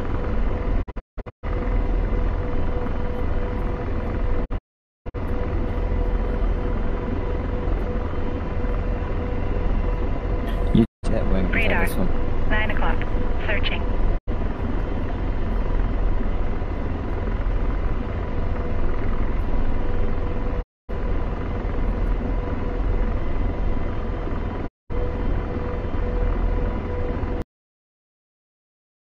You that wing. Radar. Nine o'clock. Searching. gonna